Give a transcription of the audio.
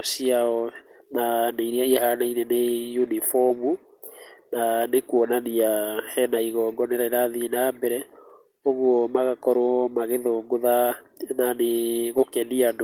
ciao na nĩiria ihanaine nĩ yunibomu, na nĩ kuonania harĩ na igongona rĩrathi na mbere, ũguo magakorwo magĩthũngũtha na nĩ gũkenia andũ